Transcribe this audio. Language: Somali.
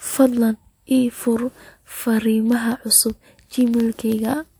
fadlan ii firi fariimaha cusub gmailkayga